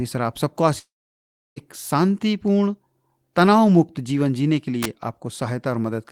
परमेश्वर आप सबको आशीष एक शांतिपूर्ण तनाव मुक्त जीवन जीने के लिए आपको सहायता और मदद